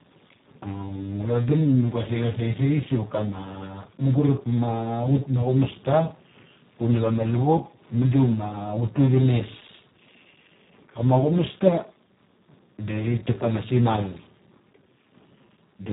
A ngu thodum saisai suvakama mugurup ma cumasta una chanla luchop mudu maut tu thames. Ama chumasta dathi tek kama semal. De